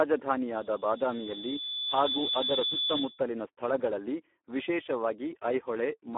ರಾಜಧಾನಿಯಾದ ಬಾದಾಮಿಯಲ್ಲಿ ಹಾಗೂ ಅದರ ಸುತ್ತಮುತ್ತಲಿನ ಸ್ಥಳಗಳಲ್ಲಿ ವಿಶೇಷವಾಗಿ ಐಹೊಳೆ,